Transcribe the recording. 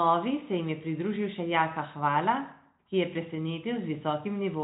novi se jim je pridružil še Jaka Hvala, ki je presenetil z visokim